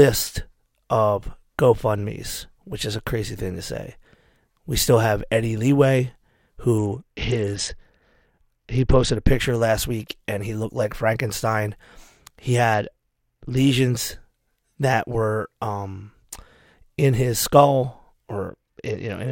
list of GoFundMe's, which is a crazy thing to say. We still have Eddie Leeway, who is he posted a picture last week and he looked like Frankenstein. He had lesions that were um, in his skull or eh, you know in